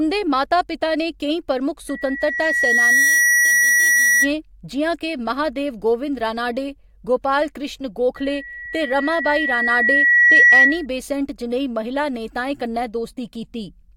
उं'दे माता पिता ने केईं प्रमुख सुतैंतरता सैनानियें ते बुद्धिजीवियें जि'यां के महादेव गोविंद रानाडे, गोपाल कृष्ण गोखले ते रमाबाई रानाडे ते एनी बेसेंट जनेही महिला नेताएं कन्नै दोस्ती कीती।